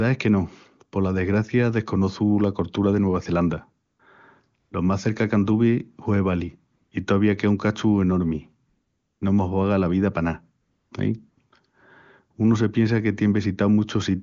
es que no, por desgracia desconoçu la coltura de Nueva Zelanda. Lo más cerca qu'anduvi hue Bali i tovía quea un cachu enormi. No mos vaga la vida pa ná, e? Unu se piensa que tien vesitaus muchus sitius